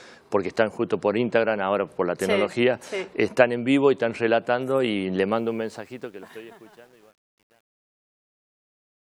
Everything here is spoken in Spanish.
porque están justo por Instagram, ahora por la tecnología, están en vivo y están relatando y le mando un mensajito que lo estoy escuchando y bueno, y darle aliento y darle fuerza